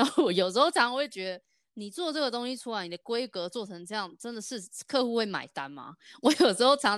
后我有时候常常会觉得。你做这个东西出来，你的规格做成这样，真的是客户会买单吗？我有时候常